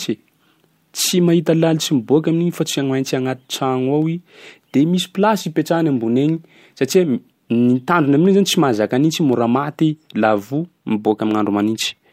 tsy mahita lalitsy miboaky amin'igny fa tsy maintsy agnaty tragno ao i de misy plasy ipetrahany ambony egny satsia m- ny tandrony amin'igny zany tsy mahazaka nintsy, mora maty laha vo miboaky amin'gn'andro manintsy.